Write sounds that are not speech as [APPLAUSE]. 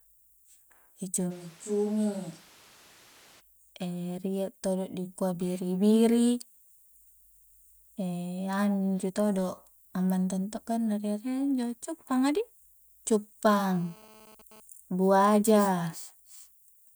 [HESITATION] cumi-cumi [HESITATION] rie todo dikua biri-biri [HESITATION] anu injo todo ammantang to' ganna ri erea injo cuppanga dih, cuppang, buaja